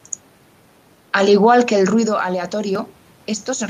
Al igual que el ruido aleatorio, estos